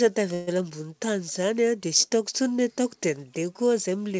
tavela ambonin-tany izany a dia tsita intsony ny ataoko dia mandeha koa aho zay